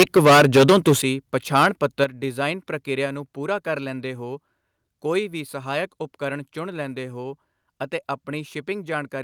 ਇੱਕ ਵਾਰ ਜਦੋਂ ਤੁਸੀਂ ਪਛਾਣ ਪੱਤਰ ਡਿਜ਼ਾਈਨ ਪ੍ਰਕਿਰਿਆ ਨੂੰ ਪੂਰਾ ਕਰ ਲੈਂਦੇ ਹੋ, ਕੋਈ ਵੀ ਸਹਾਇਕ ਉਪਕਰਣ ਚੁਣ ਲੈਂਦੇ ਹੋ, ਅਤੇ ਆਪਣੀ ਸ਼ਿਪਿੰਗ ਜਾਣਕਾਰੀ